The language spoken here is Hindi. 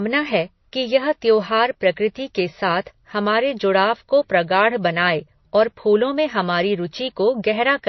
कामना है कि यह त्योहार प्रकृति के साथ हमारे जुड़ाव को प्रगाढ़ बनाए और फूलों में हमारी रुचि को गहरा